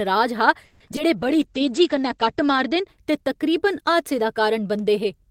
नराज हा जेह्ड़े बड़ी तेजी कन्नै कट्ट मारदे न ते तकरीबन हादसे दा कारण बनदे हे।